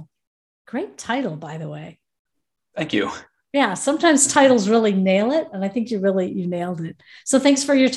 Great title, by the way. Thank you yeah sometimes titles really nail it and i think you really you nailed it so thanks for your